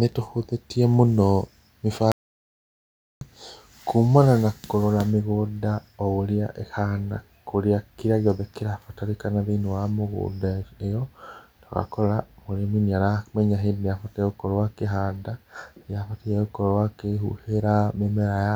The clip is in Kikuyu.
Nĩtũhũthĩtie mũno mĩbango kũmana na kũrora mĩgũnda o ũrĩa ĩhana, kĩrĩa gĩothe kĩrabatarĩkana thĩinĩ wa mũgũnda ĩyo, ũgakora mũrĩmi nĩaramenya hĩndĩ ĩrĩa abataire gũkorwo akĩhanda rĩrĩa abatie gũkorwo akĩhũhĩra mĩmera